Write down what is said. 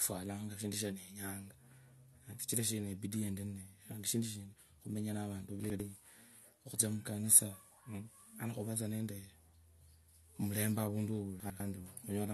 efwalanga eshindu shanenyanga kachira ebidi yendi ninayo alafu shindu shinti khumanye vantu vulayi khutsie mukanisa yani khuvetsa nende omulembe avundu wori khandi olanyola